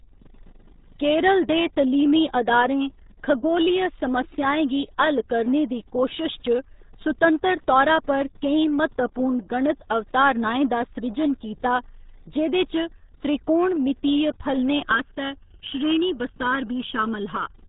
केरल दे तलीमी अदारें खगोलीय समस्याएं गी हल करने दी कोशश च, सुतंतर तौरा पर केईं म्हत्तवपूर्ण गणित अवधारणाएं दा सृजन कीता, जेह्‌‌‌दे च त्रिकोणमितीय फलनें आस्तै श्रेणी बस्तार बी शामल हा।